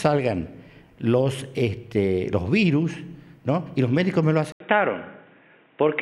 salgan los, este, los virus, ¿no? Y los médicos me lo aceptaron. ¿Por